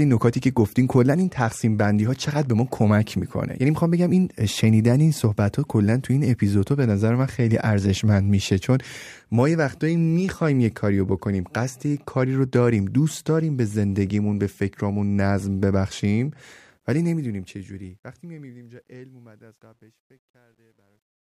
این نکاتی که گفتین کلا این تقسیم بندی ها چقدر به ما کمک میکنه یعنی میخوام بگم این شنیدن این صحبت ها کلا تو این ها به نظر من خیلی ارزشمند میشه چون ما یه وقتایی میخوایم یه کاری رو بکنیم قصد یک کاری رو داریم دوست داریم به زندگیمون به فکرامون نظم ببخشیم ولی نمیدونیم چه جوری وقتی می میبینیم اینجا علم اومده از قبل بهش فکر کرده براش